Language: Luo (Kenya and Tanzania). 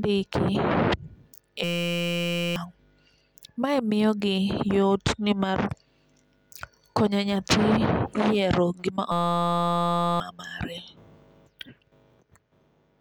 mondiki kokang'. Mae miyo gi yot nimar konyo nyathi yiero gima mare